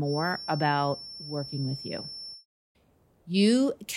more about working with you, you